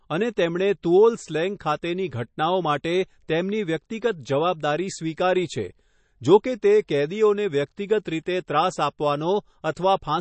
અને તેમણે Tuol Sleng ખાતેની ઘટનાઓ માટે તેમની વ્યક્તિગત જવાબદારી સ્વીકારી છે, જો કે તે કેદીઓને વ્યક્તિગત રીતે ત્રાસ આપવાનો અથવા